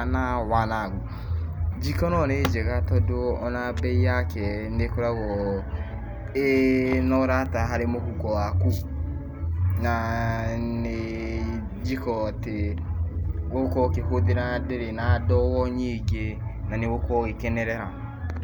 wanangi. Njiko ĩno nĩ njega tondũ ona mbei yake nĩ ĩkoragwo ĩna ũrata harĩ mũhuko waku, na nĩ njiko atĩ ũgũkorwo ũkĩhũthĩra ndĩrĩ na ndogo nyingĩ na nĩ ũgũkorwo ũgĩkenerera.